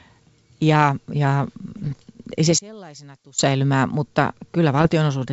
ja, ja ei se sellaisena tule säilymään, mutta kyllä valtionosuudet